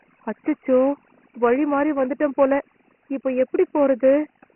அச்சச்சோ வழி மாறிவந்துட்ட போல இப்போ எப்படி போறது